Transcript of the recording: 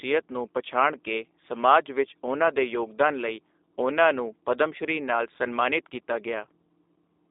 ਸ਼ਖਸੀਅਤ ਨੂੰ ਪਛਾਣ ਕੇ ਸਮਾਜ ਵਿੱਚ ਉਨ੍ਹਾਂ ਦੇ ਯੋਗਦਾਨ ਲਈ ਉਨ੍ਹਾਂ ਨੂੰ ਪਦਮਸ਼੍ਰੀ ਨਾਲ ਸਨਮਾਨਿਤ ਕੀਤਾ ਗਿਆ।